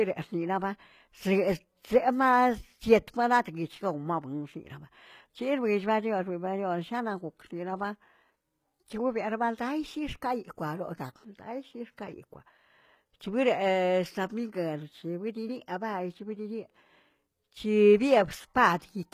rersilamank si est- estmas chiert toladtiꞌ guichowꞌb mabuiꞌ ushiramaꞌ ̱hirirzoachiox bayollaꞌgokxliꞌ yaba chiorbeꞌmaldaꞌa ishixꞌkaꞌyi balotaꞌak alshixkayix', chiwireꞌe sabmingəe chiwidiniꞌ abay, chiwidiniꞌ chibiebsj padjchi